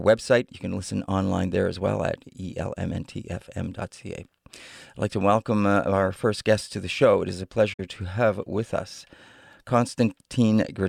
website. You can listen online there as well at elmntfm.ca. I'd like to welcome our first guest to the show. It is a pleasure to have with us Konstantin